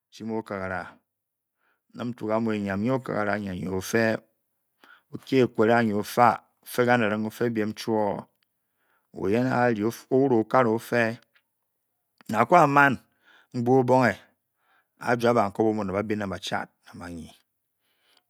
chi mu okagala oyem intu eyam inye okakala or fe oki egulai anye offer ofe bem chiore oyen ardio yep inkale o'r feir na buwa man ufko obeong a jube ban kup omo ba chard or ba yen